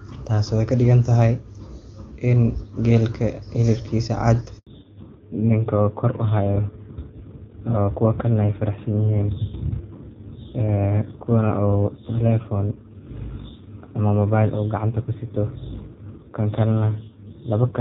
taas oo ay kadigan taxay in geelka xilibkisa cad ninka kor uxaayo ooo kuwa kalena ay faraxasan yixin ee kuwa oo mobile uu gacanta kusito kan kalenax